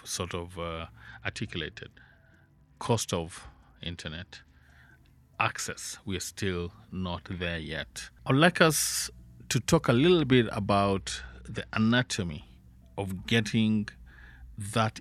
sort of. Uh, articulated cost of internet access we're still not there yet i'd like us to talk a little bit about the anatomy of getting that